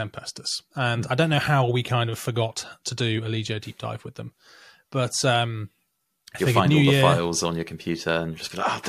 Tempestus, and I don't know how we kind of forgot to do a Legio deep dive with them, but um, I you'll find all the year... files on your computer and just be like, oh